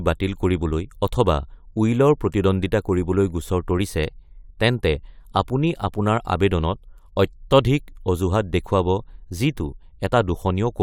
বাতিল কৰিবলৈ অথবা উইলৰ প্ৰতিদ্বন্দ্বিতা কৰিবলৈ গোচৰ তৰিছে, তেন্তে আপুনি আপোনাৰ আবেদনত অত্যধিক অজুহাত দেখুৱাব যিটো এটা দূষণীয়